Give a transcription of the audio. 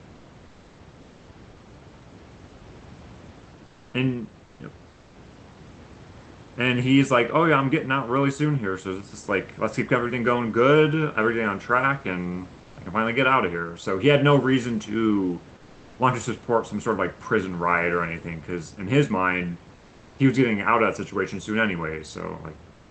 And yep. And he's like, "Oh yeah, I'm getting out really soon here, so it's just like let's keep everything going good, everything on track, and I can finally get out of here." So he had no reason to want to support some sort of like prison riot or anything, because in his mind, he was getting out of that situation soon anyway. So like,